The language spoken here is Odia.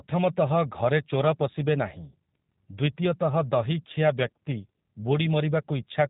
ପ୍ରଥମତଃ ଘରେ ଚୋର ପଶିବେ ନାହିଁ, ଦ୍ୱିତୀୟତଃ ଦହିଖିଆ ବ୍ୟକ୍ତି ବୁଡ଼ି ମରିବାକୁ ଇଚ୍ଛା